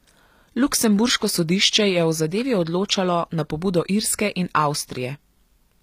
Luksemburško sodišče je o zadevi odločalo na pobudo Irske in Avstrije.